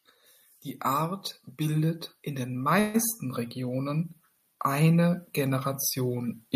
Die Art bildet in den meisten Regionen eine Generation im